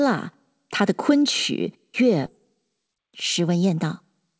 了。他的昆曲越”石文彦道